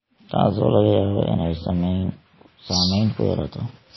taasoo laga yaabo inay saameyn ku yeelato.